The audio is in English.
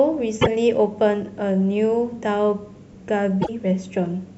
recently opened a new Dak Galbi Restaurant